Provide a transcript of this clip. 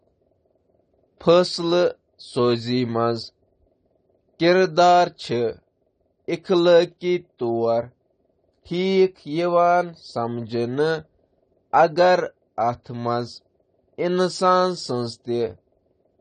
سٲزی منٛز مصنوعی ذہانت, ہنٛد استعمال چُھ اخلٲقی خدشات پٲدٕ کران، مگر یہٕ ہیکہٕ فأئدٕ مند تہٕ أستھ: اخلأقی خدشات اے آۓ ہیکہٕ